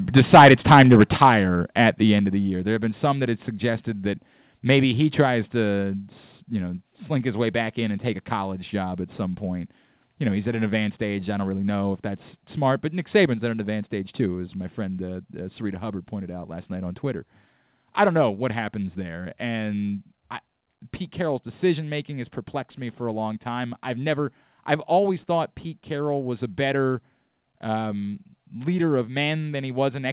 decide it's time to retire at the end of the year? There have been some that had suggested that maybe he tries to you know slink his way back in and take a college job at some point you know, he's at an advanced age. I don't really know if that's smart, but Nick Saban's at an advanced age too, as my friend uh, uh, Sarita Hubbard pointed out last night on Twitter. I don't know what happens there, and I, Pete Carroll's decision making has perplexed me for a long time. I've never, I've always thought Pete Carroll was a better um, leader of men than he was an